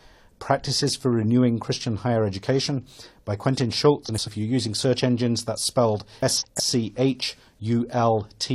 Practices for Renewing Christian Higher Education by Quentin Schultze. And if you're using search engines, that's spelled S C H U L